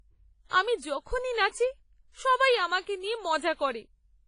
আমি যখনই নাচি, সবাই আমাকে নিয়ে মজা করে।